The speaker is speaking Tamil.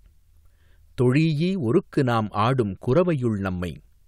தொழீஈ ஒருக்கு நாம் ஆடும் குரவையுள் நம்மை